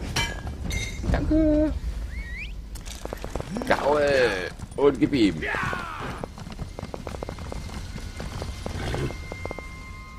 Danke. Gaul. Und gib ihm.